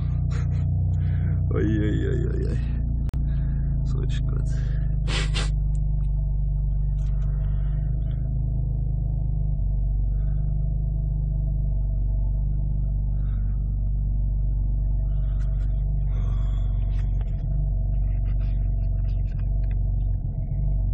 Oi, oi, oi, oi.